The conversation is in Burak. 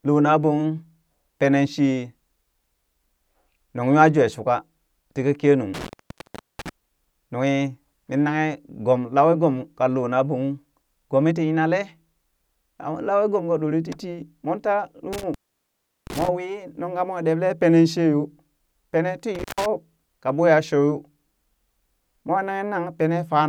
lonaɓokung pene shi nung nyajweshuka, ti ka kenung nunghi min nanghe gom lawee gom ka loo na ɓoo kung gomii ti yina lee amma lawee gom ka ɗoree ti tii mon taa lumo wii nuŋ ka moo ɗebɓe penee shee yoo, penee tiyob ka ɓoo aa shoo yoo moo nanghenan pene fana